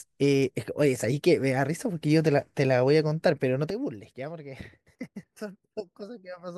eh, es que- oye, ¿sabéis que Me da risa porque yo te la, te la voy a contar, pero no te burles, ¿ya? Porque son, son cosas que me han pasado